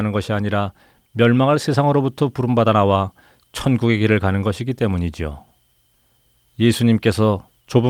것이 아니라 멸망할 세상으로부터 부름받아 나와 천국의 길을 가는 것이기 때문이지요. 예수님께서 좁은